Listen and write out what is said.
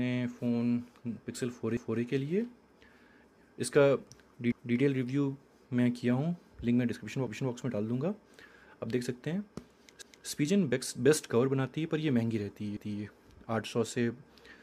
अपने phone pixel four के लिए इसका डिटेल रिव्यू मैं किया हूँ लिंक मैं डिस्क्रिप्शन बॉक्स में डाल दूँगा आप देख सकते हैं स्पीजन बेस्ट बेस्ट कवर बनाती है पर ये महंगी रहती है आठ सौ से